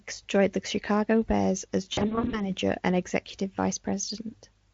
joined the Chicago Bears, as general manager and executive vice-president.